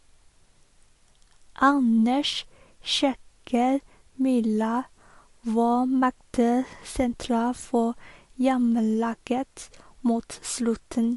Anders Skiaker Myhra var meget sentral for hjemmelaget mot slutten.